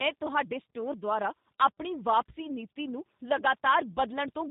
ਤੁਹਾਡੇ ਸਟੋਰ ਦੁਆਰਾ ਆਪਣੀ ਵਾਪਸੀ ਨੀਤੀ ਨੂੰ ਲਗਾਤਾਰ ਬਦਲਣ ਤੋਂ